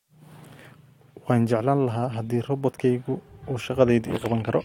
Waan jeclaan lahaa haddii robot-kaygu uu shaqadayda ii qaban karo